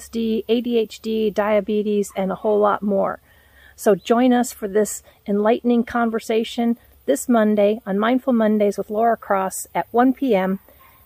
ADHD, diabetes, and a whole lot more. So join us for this enlightening conversation this Monday on Mindful Mondays with Laura Cross at 1 p.m.